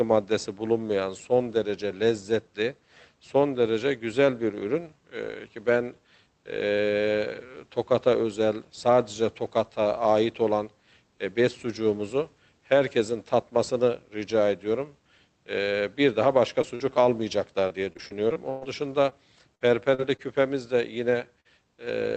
maddesi bulunmayan son derece lezzetli, son derece güzel bir ürün e, ki ben e, Tokat'a özel, sadece Tokat'a ait olan e, bez sucuğumuzu herkesin tatmasını rica ediyorum. E, bir daha başka sucuk almayacaklar diye düşünüyorum. Onun dışında perpereli küpemiz de yine e,